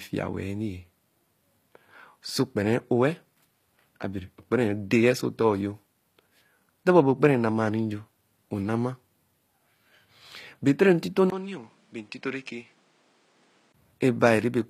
fia wẹ-ɛ ri-ɛ sɔ okpara e-oie, abɛ okpara ede-e ɔsɔ otor yo. dobor bɛ okpara e namaa ri yo, onama. Bẹ toro ntito noni-or bɛ ntito rɛ kɛ ebai nebe oku